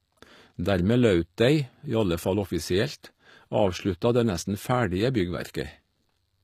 Dermed laut dei - i alle fall offisielt - avslutta det nesten ferdige byggverket.